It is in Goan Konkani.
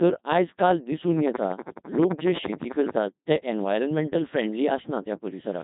तर आयज काल दिसून येता, लोक जें शेती करतात ते एनवायरोमेंटल फ्रेंडली आसना त्या परिसराक.